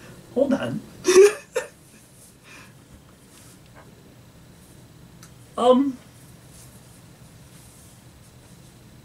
Hold on. um.